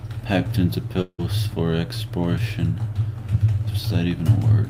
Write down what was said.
packed into pillows for exportation. Is that even a word?